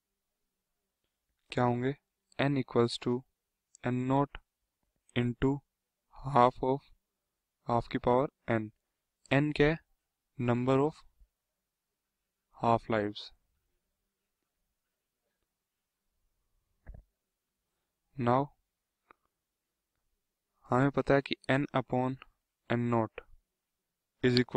क्या होंगे N equals to N nought into half of half की पावर एन एन क्या है number of half lives now हमें पता है कि N upon N nought is equal